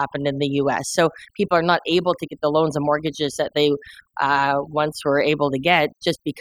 happened in the U.S. So people are not able to get the loans and mortgages that they uh, once were able to get just